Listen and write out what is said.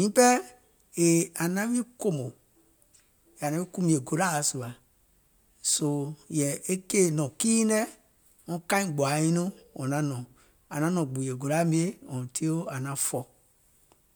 hiiŋ pɛɛ ȧŋ naŋ wi kòmò, ȧŋ naŋ wi kùmìè golȧa sùȧ, soo yɛ̀ì e kìì nɔ̀ŋ kiiŋ nɛ̀, wɔŋ kaìŋ wɔ̀ŋ naŋ nɔ̀ŋ, àŋ naŋ nɔ̀ɔ̀ŋ gbùùyè golȧ mie until ȧŋ naŋ fɔ̀.